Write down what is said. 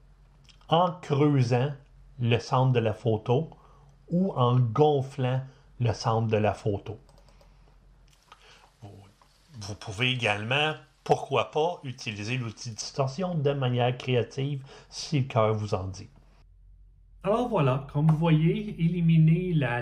en creusant le centre de la photo ou en gonflant le centre de la photo. Vous pouvez également, pourquoi pas, utiliser l'outil distorsion de manière créative si le cœur vous en dit. Alors voilà, comme vous voyez, éliminer la,